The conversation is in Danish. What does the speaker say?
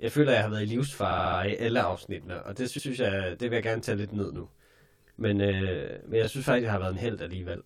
Jeg føler, at jeg har været i livsfare i alle afsnittene, og det synes jeg, det vil jeg gerne tage lidt ned nu. Men, øh, men jeg synes faktisk, at jeg har været en held alligevel.